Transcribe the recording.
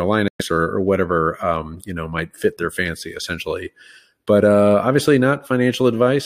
or Linux or, or whatever um, you know might fit their fancy, essentially. But uh, obviously, not financial advice.